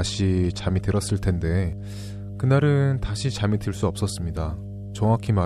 다시 잠이 들었을 텐데 그날은 다시 잠이 들 수 없었습니다. 정확히